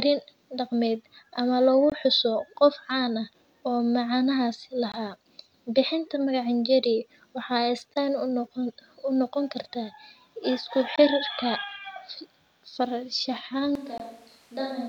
dhaqameed ama lagu xuso qof caan ah oo magacaas lahaa. Bixinta magaca "Njeri" waxay astaan u noqon kartaa isku xirka farshaxanka, dhaqanka